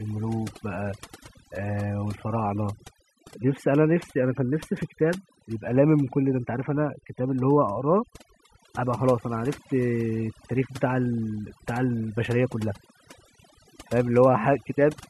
الملوك بقى آه والفراعنة نفسي أنا نفسي أنا كان نفسي في كتاب يبقى لامم كل ده أنت عارف أنا كتاب اللي هو أقراه أبقى خلاص أنا عرفت التاريخ بتاع ال... بتاع البشرية كلها فاهم اللي هو ح- كتاب